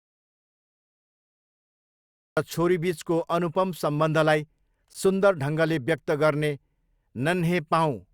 र छोरीबिचको अनुपम सम्बन्धलाई सुन्दर ढङ्गले व्यक्त गर्ने 'नन्हे पाँउ'